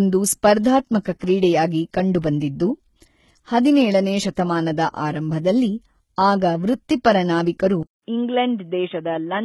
ಒಂದು ಸ್ಪರ್ಧಾತ್ಮಕ ಕ್ರೀಡೆಯಾಗಿ ಕಂಡುಬಂದಿದ್ದು ಹದಿನೇಳನೇ ಶತಮಾನದ ಆರಂಭದಲ್ಲಿ, ಆಗ ವೃತ್ತಿಪರ ನಾವಿಕರು ಇಂಗ್ಲೆಂಡ್‌ ದೇಶದ